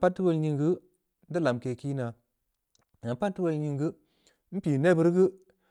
pat nteu wol nying geu. nda lamke kiinaa. nyam pat nteu wol nying geu, npii nebbeu ruu geu,